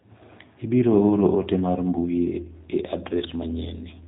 Ibiro oro ote mar mbui e adres manyien ni.